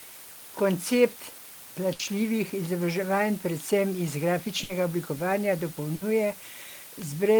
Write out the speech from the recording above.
Koncept plačljivih izobraževanj predvsem iz grafičnega oblikovanja dopolnjuje z